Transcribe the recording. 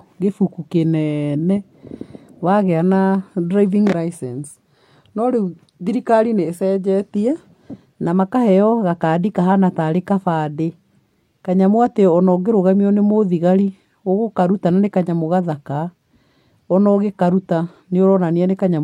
gĩbuku kĩnene, wagĩa na driving licence , no rĩu thirikari nĩ ĩcenjetie, na makaheo gakandi kahana tarĩ gabandĩ. Kanyamũ atĩ ona ũngĩrũgamio nĩ mũthigari, ũgũkaruta na nĩ kanyamũ gathaka, ona ũgĩkaruta, nĩ ũronania nĩ kanyamũ